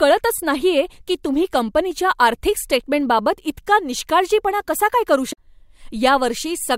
कळतच नाहीये की तुम्ही कंपनीच्या आर्थिक स्टेटमेंटबाबत इतका निष्काळजीपणा कसा काय करू या वर्षी